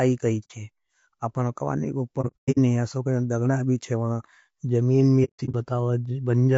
बहुत बड़ो बंगलो बनाये ने, उकाम अगर कोई चारी तरप सीकरेटे लगाओन है नी। तो रडार